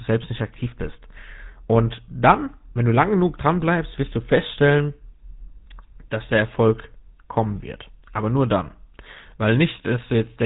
du selbst nicht aktiv bist. Und dann, wenn du lang genug dran bleibst, wirst du feststellen, dass der Erfolg kommen wird. Aber nur dann. Weil nicht, dass du jetzt